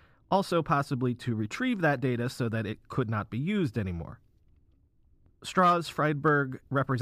Also, possibly to retrieve that data so that it could not be used anymore strauss Friedberg